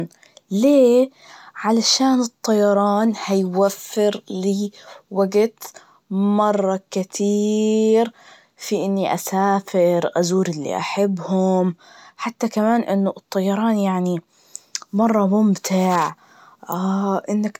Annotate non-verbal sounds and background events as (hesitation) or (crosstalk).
ليه؟ علشان الطيران هيوفر لي وقت مرة كتييير في إني أسافر, أزور اللي أحبهم, حتى كمان إنه الطيران يعني مرة ممتع, (hesitation) إنك